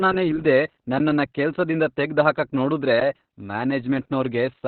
ಕಾರಣನೇ ಇಲ್ದೇ ನನ್ನನ್ನ ಕೆಲ್ಸದಿಂದ ತೆಗ್ದ್ಹಾಕಕ್ ನೋಡುದ್ರೆ ಮ್ಯಾನೇಜ್ಮೆಂಟ್ನೋರ್ಗೆ